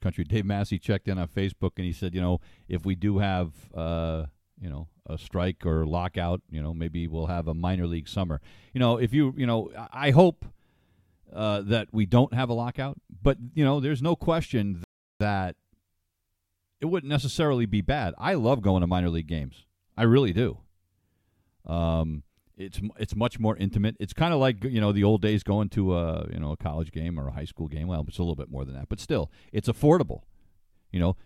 Country. Dave Massey checked in on Facebook and he said, you know, if we do have, uh, you know, a strike or lockout, you know, maybe we'll have a minor league summer. You know, if you, you know, I hope uh, that we don't have a lockout, but, you know, there's no question that it wouldn't necessarily be bad. I love going to minor league games. I really do. Um, it's it's much more intimate. It's kind of like you know the old days going to a you know a college game or a high school game. Well, it's a little bit more than that, but still, it's affordable. You know,